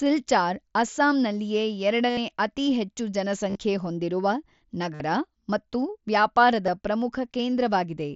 ಸಿಲ್ಚಾರ್ ಅಸ್ಸಾಂನಲ್ಲಿಯೇ ಎರಡನೇ ಅತಿ ಹೆಚ್ಚು ಜನಸಂಖ್ಯೆ ಹೊಂದಿರುವ ನಗರ ಮತ್ತು ವ್ಯಾಪಾರದ ಪ್ರಮುಖ ಕೇಂದ್ರವಾಗಿದೆ.